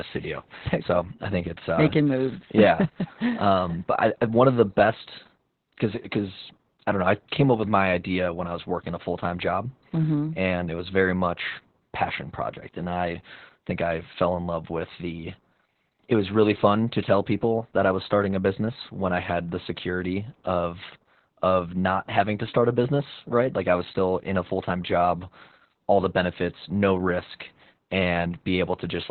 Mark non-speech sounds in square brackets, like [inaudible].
a studio. So, so I think it's uh, making moves. yeah, [laughs] um, but I, one of the best because because I don't know. I came up with my idea when I was working a full time job, mm-hmm. and it was very much passion project. And I think I fell in love with the. It was really fun to tell people that I was starting a business when I had the security of of not having to start a business, right? Like I was still in a full time job, all the benefits, no risk, and be able to just